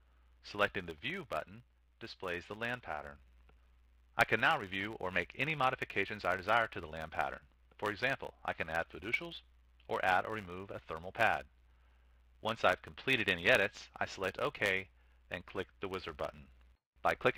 Selecting the View button displays the land pattern. I can now review or make any modifications I desire to the land pattern. For example, I can add fiducials or add or remove a thermal pad. Once I've completed any edits, I select OK and click the wizard button. By clicking